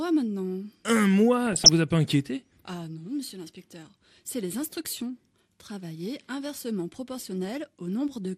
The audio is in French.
maintenant. Un mois Ça vous a pas inquiété Ah non, monsieur l'inspecteur. C'est les instructions. Travailler inversement proportionnel au nombre de